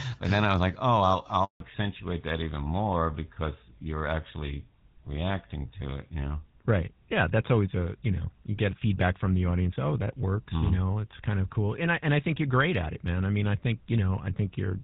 but then I was like, oh, I'll I'll accentuate that even more because you're actually reacting to it, you know. Right. Yeah, that's always a you know you get feedback from the audience. Oh, that works. Mm. You mm-hmm. know, it's kind of cool. And I and I think you're great at it, man. I mean, I think you know I think you're